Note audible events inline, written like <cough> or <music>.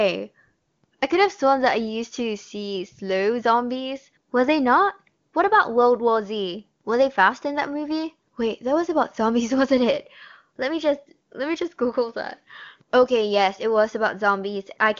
I could have sworn that I used to see slow zombies. Were they not? What about World War Z? Were they fast in that movie? Wait, that was about zombies, <laughs> wasn't it? Let me just let me just google that. Okay, yes, it was about zombies. I